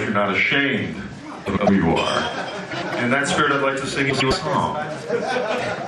you're not ashamed of who you are. And that spirit, I'd like to sing you a song.